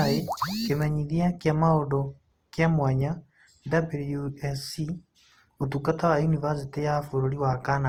Kĩmenyithia kĩa mũndũ kĩa mwanya (WUSC) Ũtungata wa Yunivasĩtĩ ya bũrũri wa Canada